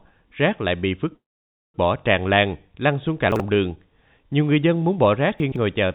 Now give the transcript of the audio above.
rác lại bị vứt bỏ tràn lan, lăn xuống cả lòng đường. Nhiều người dân muốn bỏ rác khi ngồi chờ